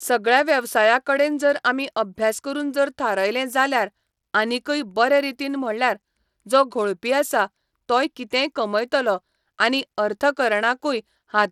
सगळ्या वेवसाया कडेन जर आमी अभ्यास करून जर थारयलें जाल्यार आनीकय बरें रितीन म्हणल्यार जो घोळपी आसा तोय कितेंय कमयतलो आनी अर्थकरणाकूय